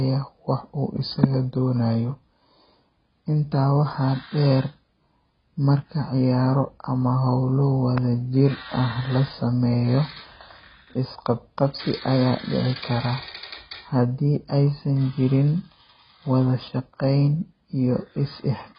wax uu isagu doonayo. Intaa waxaa dheer, marka ciyaaro ama hawlo wadajir ah la sameeyo, is-qabqabsi ayaa dhici kara haddii aysan jirin wada shaqayn iyo is